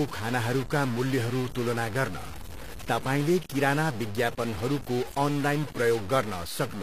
खानाहरूका मूल्यहरू तुलना गर्न तपाईँले किराना विज्ञापनहरूको अनलाइन प्रयोग गर्न